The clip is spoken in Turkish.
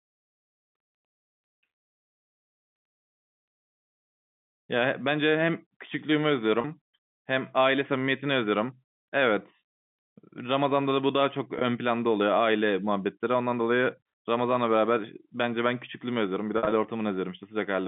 Ya he- bence hem küçüklüğümü özlüyorum hem aile samimiyetini özlüyorum. Evet. Ramazan'da da bu daha çok ön planda oluyor aile muhabbetleri. Ondan dolayı Ramazan'la beraber bence ben küçüklüğümü özlüyorum. Bir de aile ortamını özlüyorum işte sıcak aile